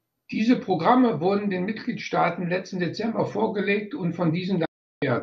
Diese Programme wurden den Mitgliedstaaten letzten Dezember vorgelegt und von diesen dann gewährt.